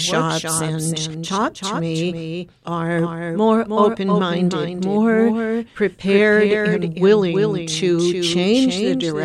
workshops and talk to me are more open minded, more prepared and willing to change the